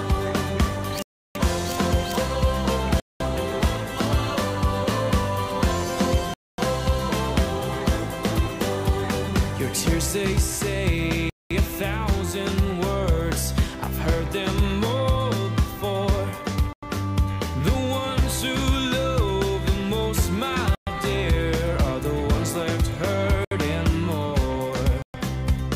tears they say